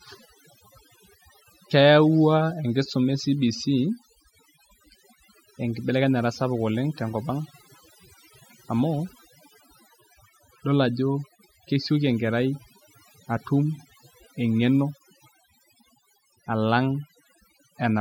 keewau enkisuma e cbc enkibelekenyata sapuk tenkop ang engeno. amu idol ajo kesioki enkerai atum engeno, alang